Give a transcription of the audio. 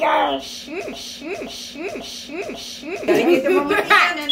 gosh. You get the one with